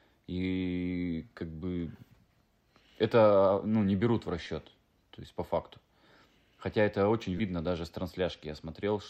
И как бы это ну, не берут в расчет, то есть по факту. Хотя это очень видно даже с трансляшки. Я смотрел,